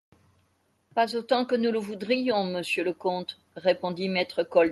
Pas autant que nous le voudrions, monsieur le comte, répondit maître Koltz.